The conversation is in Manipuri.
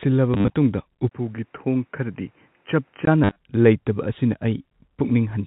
ꯄꯥꯟꯁꯤꯜꯂꯕ ꯃꯇꯨꯡꯗ ꯎꯄꯨꯒꯤ ꯊꯣꯡ ꯈꯔꯗꯤ ꯆꯞ ꯆꯥꯅ ꯂꯩꯇꯕ ꯑꯁꯤꯅ ꯑꯩ ꯄꯨꯛꯅꯤꯡ